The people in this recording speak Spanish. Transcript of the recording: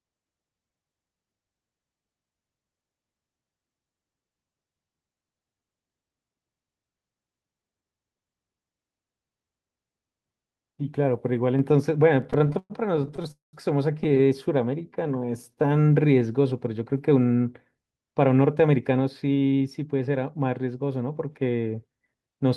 Y claro, pero igual entonces, bueno, de pronto para nosotros que somos aquí de Sudamérica no es tan riesgoso, pero yo creo que un, para un norteamericano sí, sí puede ser a- más riesgoso, ¿no? Porque No